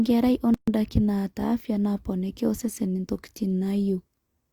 enkerai ondaiki naata afya naaponiki osesen intokitin naayieu